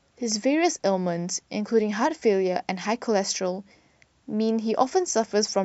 his various ailments including heart failure and high cholesterol mean he often suffers from